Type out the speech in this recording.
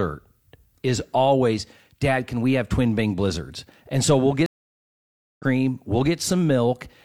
dessert is always. Dad, can we have twin bing blizzards? And so we'll get cream, we'll get some milk,